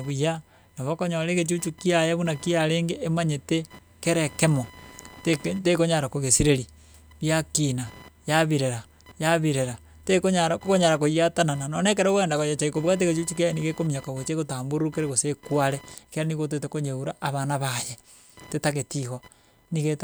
buya, nabo okonyora egechuchu kiaye buna kiarenge emanyete kere ekemo, teke tekonyara kogesireri, yakina, yabirera yabirera tekonyara kokonyara goyeatenana, nonye ekero okogenda goyecheki kobwata egechuchu kiaye niga ekominyoka gocha egotambururukere gose ekware, ekiagera niga otaete konyeura abana baye tetageti igo, niga